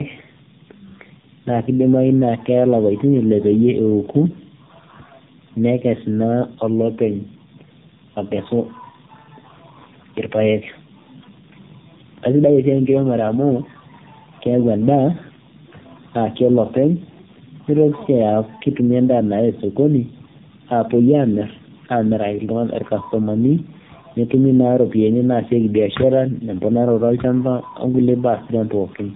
na keya ilapaitin ile peyie eoku nekes naa olepeny akesu irpaek. Esidai esiai enkiremore amu keyau edaa ayaki olepeny nitoki sii aku ketumi edaa nayai sokoni apuo amiraki ircustomani petumi naa iropiani naasieki biashara nairemieki olchamba oo nkulie baa sidan pookin